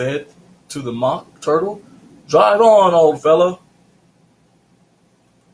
said to the Mock Turtle, ‘Drive on, old fellow!’